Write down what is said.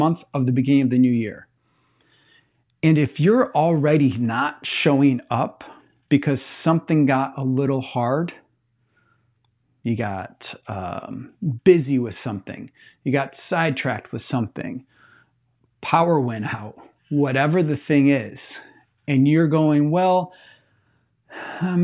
month of the beginning of the new year. And if you're already not showing up, because something got a little hard. You got um, busy with something. You got sidetracked with something. Power went out, whatever the thing is. And you're going, well, uh,